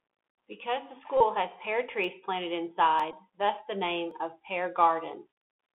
Because the school has pear trees planted inside, thus the name of "pear garden".